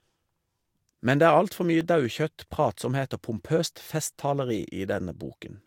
Men det er alt for mye daukjøtt, pratsomhet og pompøst festtaleri i denne boken.